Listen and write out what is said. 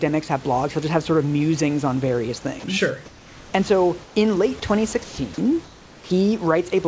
academics have blogs, he'll just have sort of musings on various things. Sure. And so in late 2016, he writes a